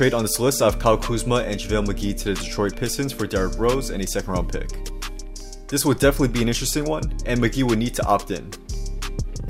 trade on this list, I have Kyle Kuzma and JaVale McGee to the Detroit Pistons for Derrick Rose and a second round pick. This would definitely be an interesting one, and McGee would need to opt in.